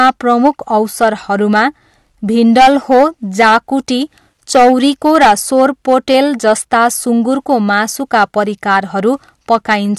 प्रमुख अवसरहरूमा भिन्डल्हो, जाकुटी, चौरिको र सोरपोटेल जस्ता सुँगुरको मासुका परिकारहरू पकाइन्छन्।